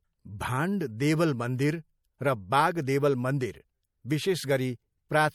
भान्ड देवल मन्दिर र बाग देवल मन्दिर विशेष गरी प्राचीन